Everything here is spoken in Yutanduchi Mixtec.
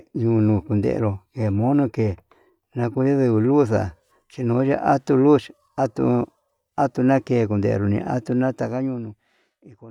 unu kundero, ndemoni ke'e nakue nuduxa chinuu ya'a atuu luu, atuu atuu naken kunde lule atunaku nakada ñiun ikonuu